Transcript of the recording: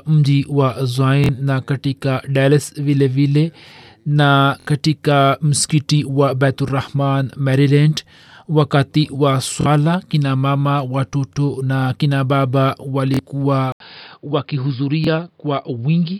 mji wa zain na katika dallas vile vile na katika msikiti wa baiturahman maryland wakati wa swala kina mama watoto na kina baba walikuwa wakihudhuria kwa wingi